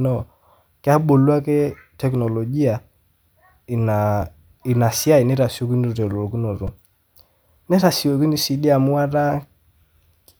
noo, kebulu ake teknolojia ina siai neitasieku te lelekunoto, naitasiekuni sii duo amuu etaa